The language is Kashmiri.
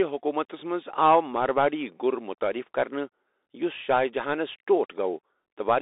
حکومتس منٛز آو مارواڑی گُر مُتعٲرف کرنہٕ یُس شاہ جہاں نَس ٹوٹھ گوٚو تہٕ